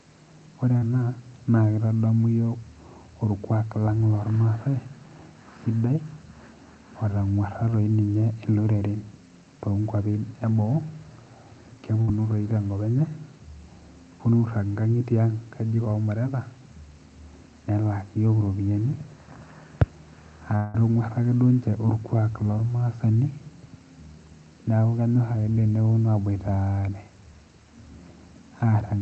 ore ena naa kitadamu iyiok orkuak lang lormaasae sidai otang'urra toi ninye iloreren tonkuapi eboo keponu toi tenkop enye neponu airrag inkang'itie ang inkajijik omureta nelaaki iyiok iropiyiani aketong'uara akeduo inche orkuak lormaasani niaku kenyorr akeduo eneponu aboitare arr